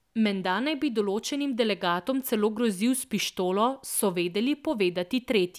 Menda naj bi določenim delegatom celo grozil s pištolo, so vedeli povedati tretji.